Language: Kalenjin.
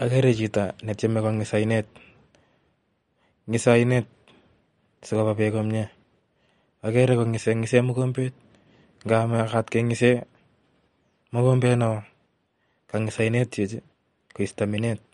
Ageere chito netiemei kongiis oinet, ngise oinet sikoba beek komye, agere kongise kongisen mokombet, akangis oinet Chichi koistoo beek